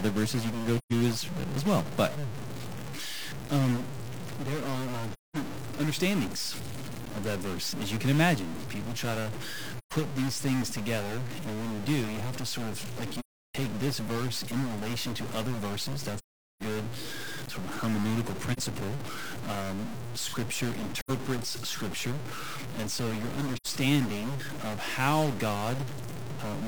other verses you can go to as as well, but. Yeah. Um, there are different understandings of that verse. As you can imagine, people try to put these things together. And when you do, you have to sort of, like you take this verse in relation to other verses. That's good sort of hermeneutical principle. Um, scripture interprets Scripture. And so your understanding of how God uh,